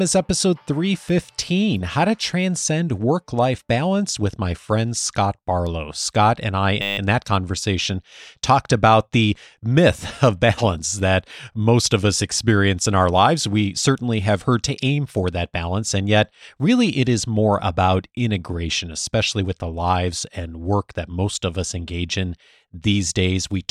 is episode 315 How to Transcend Work Life Balance with my friend Scott Barlow. Scott and I, in that conversation, talked about the myth of balance that most of us experience in our lives. We certainly have heard to aim for that balance, and yet, really, it is more about integration, especially with the lives and work that most of us engage in these days. We